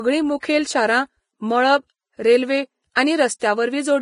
सगळीं मुखेल शारां मळब, रेल्वे, आनी रस्त्यावरवीं जोडल्यांत.